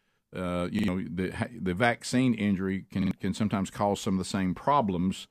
Uh, you know, the the vaccine injury can can sometimes cause some of the same problems.